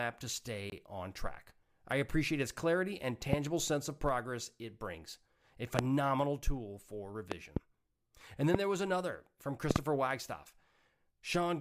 to stay on track. I appreciate its clarity and tangible sense of progress it brings. A phenomenal tool for revision. And then there was another from Christopher Wagstaff. Shon